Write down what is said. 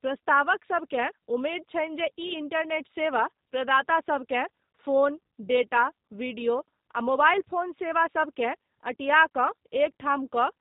प्रस्तावकसबकेँ उमेद छनि जे ई इंटरनेट सेवा प्रदातासबकेँ फोन, डेटा, वीडियो आ मोबाइल फोन सेवा सबकेँ अँटिया कऽ एक ठाम कऽ